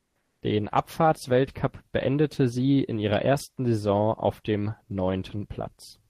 Den Abfahrtsweltcup beendete sie in ihrer ersten Saison auf dem neunten Platz.